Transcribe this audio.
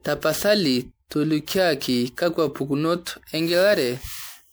tapasali tolikioki kakua pukunot engelare